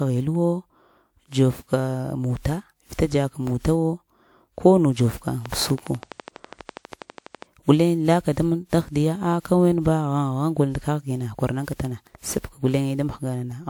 ghilo dzoⱱka muta, vita dzaka mutawo, konu dzovka aŋ pəsuku, guleŋ laka daŋhə-diya a'h ka men ba aghŋ-aghŋ gol tək gina kwara nab ka tana, sabka guleŋe da mahga nana